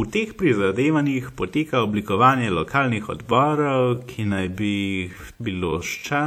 teh prizadevanjih poteka oblikovanje lokalnih odborov, ki naj bi jih bilo